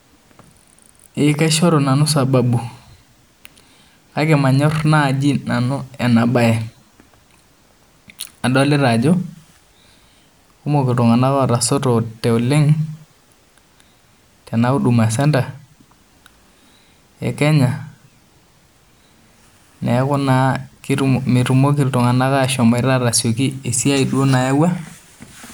Eeh kaishoru nanu sababu kake manyor nanu ena baye adolita ajo eikumok iltung'anak ootasotote oleng tena huduma senta ekenya neeku naa metumoki iltung'anak aashom ataas enayaua